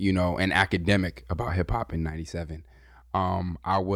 you know an academic about hip hop in '97. Um, I was